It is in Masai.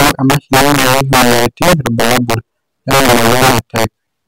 emashini naingurarieki imoyiaritin irbulabol lena moyian e type